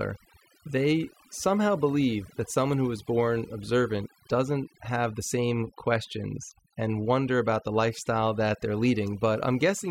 They somehow believe that someone who was born observant doesn't have the same questions and wonder about the lifestyle that they're leading. But I'm guessing